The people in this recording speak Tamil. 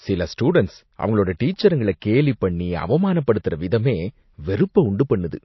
சில ஸ்டூடண்ட்ஸ் அவங்களோட டீச்சருங்கள கேலி பண்ணி அவமானப்படுத்தரத விதமே வெறுப்ப உண்டுபண்ணுது.